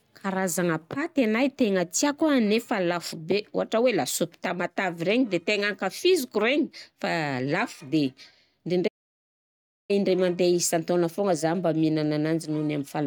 Karazagna paty anahy tegna tiako nefa lafo be ôhatra hoe lasopy tamatave regny, de tegna ankafiziko regny fa lafo be, indraindra indray mandeh isan-taona fôgna zah mba minana ananjy noho amin'ny